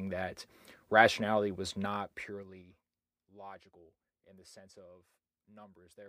that rationality was not purely logical in the sense of numbers there